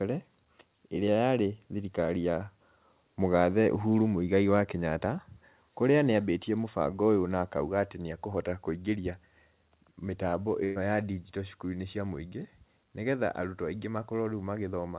kabere, ĩrĩa yarĩ thirikari ya mũgathe Uhuru Mũigai wa Kenyatta. Kũrĩa nĩ ambĩtie mũbango ũyũ na akauga atĩ nĩ akũhota kũingĩria mĩtambo ĩno ya ndigito cukuru-inĩ cia mũingĩ. Nĩgetha arutwo aingĩ rĩu makorwo magĩthoma